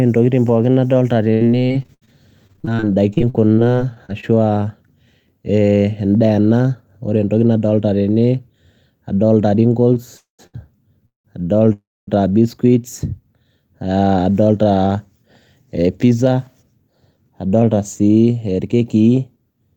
intokiting pookin nadolta tene, naa daikin kuna, ashua endaa ena, ore entoki nadolta tene, adolta ringles, adolta biscuits ,adolta pizza, adolta si irkekii,